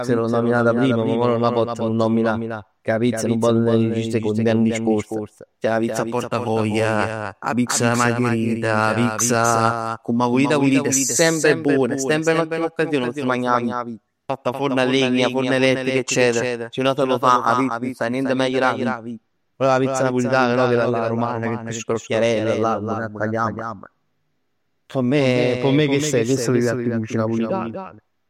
pizza l'ho nominata prima, ma mo nun 'a pozz nun nominà. Pecchè 'a pizza nun pò tenè dieci secondi dint' a nu discors. 'A pizza 'a portafoglio, 'a pizza margherita, 'a pizza comm 'a vulit vulit è semp buona, è semp un ottima occasione p' s' magnà 'a pizza. Cotta 'o furn 'a legna, forno elettrico, eccetera. Se uno 'a sape fa 'a pizza, nun c' sta niente meglio dà pizza. Però quella napulitan, no chellalà romana che è chiù scrocchiarell là comm cazz 'a chiamman. P' me chest è. Chest so 'e piatt 'e cucina napulitan.